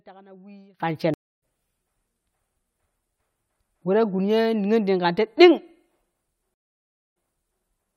tega na wii kar shendo weta gun ye niyon ding kan te ɗing